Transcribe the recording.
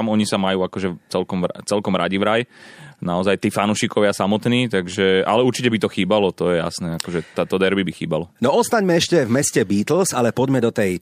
oni sa majú akože celkom, celkom radi vraj naozaj tí fanúšikovia samotní, takže, ale určite by to chýbalo, to je jasné, akože táto derby by chýbalo. No ostaňme ešte v meste Beatles, ale poďme do tej